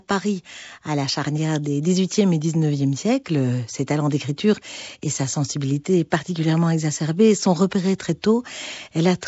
Paris, à la charnière des 18e et 19e siècles. Ses talents d'écriture et sa sensibilité particulièrement exacerbées sont repérés très tôt. Elle a